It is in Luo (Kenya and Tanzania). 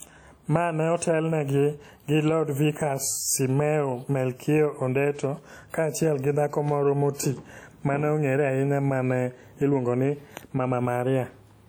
Ma ne otelnegi gi Lodvikus Simeo Melkio Ondetto kaachiel gi dhako moro moti ma ne ong'ere ahinya ma ne iluongo ni Mama Maria.